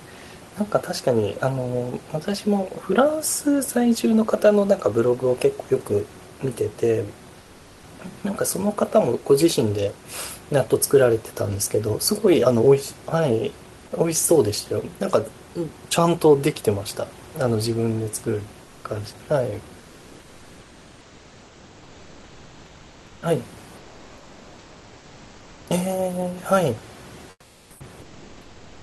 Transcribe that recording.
なんか確かに、あの、私もフランス在住の方のなんかブログを結構よく見てて、なんかその方もご自身で納豆作られてたんですけど、すごい、あの、おいし、はい、美味しそうでしたよ。なんか、うんちゃんとできてました。あの、自分で作る感じで。はい。はい。ええ、はい。